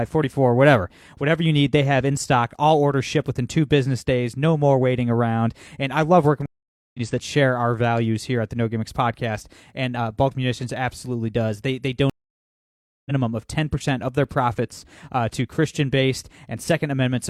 44, whatever. Whatever you need, they have in stock. All orders ship within two business days, no more waiting around. And I love working companies that share our values here at the No Gimmicks podcast. And uh, Bulk Munitions absolutely does. They, they donate minimum of 10% of their profits uh, to Christian based and Second Amendment